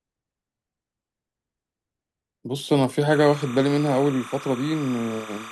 بص انا في حاجه واخد بالي منها اول الفتره دي ان إن